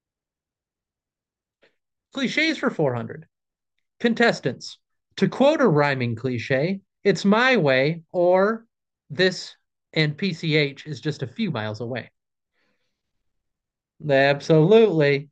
Cliches for 400. Contestants, to quote a rhyming cliche, it's my way or this and PCH is just a few miles away. Absolutely.